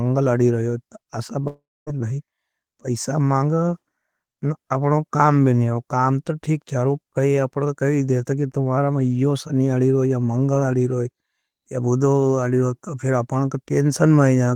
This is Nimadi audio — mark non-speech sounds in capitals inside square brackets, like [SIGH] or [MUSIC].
मंगल आड़ि रहे हो। असल करके मिंजीकर स काम था ठीक चारोग, [HESITATION] अपड़गा कही देता कि तुम्हारा मैं यो सनी अली रोई। यो मंगल अली रोई, यो बुदो अली रोई, फिर अपनका टेंशन माई जा